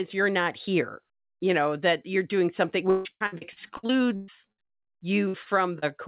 you're not here. You know that you're doing something which kind of excludes you from the